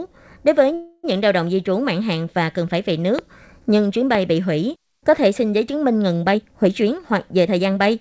Đối với những lao động di trú mạng hàng và cần phải về nước, nhưng chuyến bay bị hủy, có thể xin giấy chứng minh ngừng bay, hủy chuyến hoặc về thời gian bay